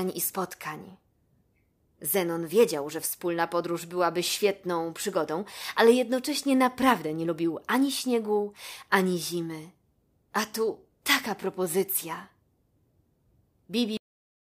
i spotkań. Zenon wiedział, że wspólna podróż byłaby świetną przygodą, ale jednocześnie naprawdę nie lubił ani śniegu, ani zimy. A tu taka propozycja. Bibi